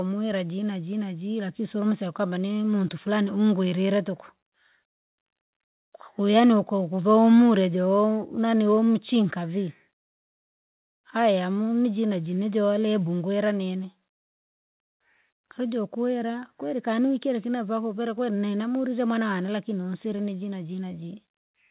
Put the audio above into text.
wakamwira jii najii najii lakini siurimuwira kwamba ni muntu fulani ungwirire tuku. yani wakava womurya jawomuchinka vii ayi amu ni ji najii nijali hebu ngwira nini ari jokuwira kweri korikire vii na ivaku vora kweri nini namurirye mwan wani kweri unsire ji ji najii.